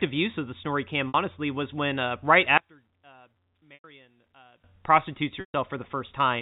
use of the Snorri Cam, honestly, was when uh, right after uh, Marion uh, prostitutes herself for the first time,